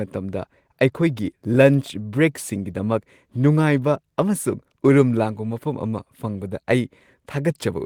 ꯃꯇꯝꯗ ꯑꯩꯈꯣꯏꯒꯤ ꯂꯟꯆ ꯕ꯭ꯔꯦꯛꯁꯤꯡꯒꯤꯗꯃꯛ ꯅꯨꯡꯉꯥꯏꯕ ꯑꯃꯁꯨꯡ ꯎꯔꯨꯝ ꯂꯥꯡꯕ ꯃꯐꯝ ꯑꯃ ꯐꯪꯕꯗ ꯑꯩ ꯊꯥꯒꯠꯆꯕ